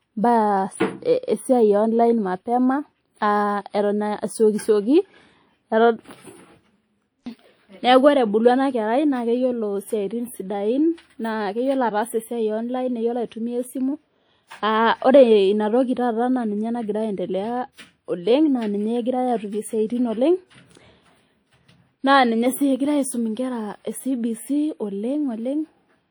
esiai eonline mapema ,neeku ore ebulu ena kerai naa keyiolo siatin sidain naa keyiolo ataasa esiai e online neyiolo aitumiyia esimu, ore ina toki naa ninye taata nagira aendelea oleng naa ninye engirae atumie siaitin oleng ,naa ninye sii engirae aisum nkera e CBC oleng .